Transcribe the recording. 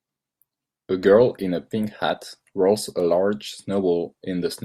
a girl in a pink hat rolls a large snowball in the